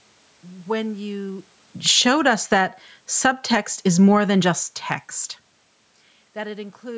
when you showed us that subtext is more than just text, that it includes